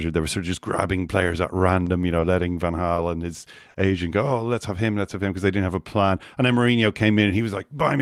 measured, they were sort of just grabbing players at random, you know, letting Van Gaal and his agent go, oh, let's have him, let's have him, because they didn't have a plan. And then Mourinho came in and he was like, buy me